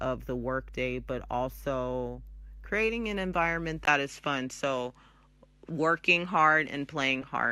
of the workday, but also creating an environment that is fun. So, working hard and playing hard.